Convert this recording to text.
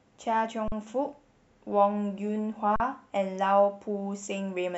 Chia Cheong Fook Wong Yoon Wah and Lau Poo Seng Raymond